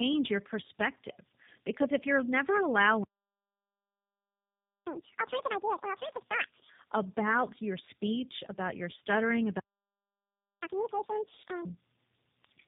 change your perspective. Because if you're never allowing alternative ideas or alternative thoughts about your speech, about your stuttering, about communication, um,